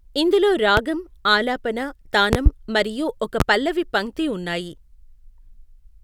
ఇందులో రాగం, ఆలాపన, తానం, మరియు ఒక పల్లవి పంక్తి ఉన్నాయి.